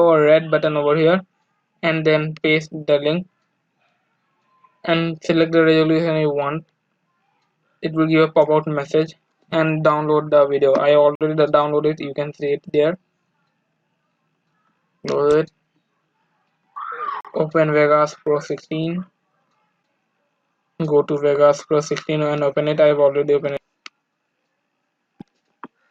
a red button over here. And then paste the link. And select the resolution you want it will give a pop-out message and download the video I already downloaded it you can see it there load it open Vegas Pro 16 go to Vegas Pro 16 and open it I've already opened it